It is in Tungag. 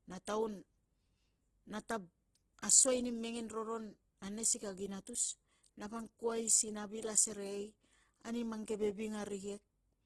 na taun no tav asuai ni mengen roron ane si kag inatus nap angkuai si naka vila asereai ni mang keve vinga rikek